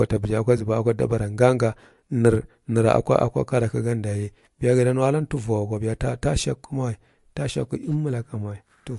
tabige ada zabaye akan dabbara gaga ner nera ako aka karaka yan daye gata nudan tuvo wako tashaku mawa tashaku ime laka mai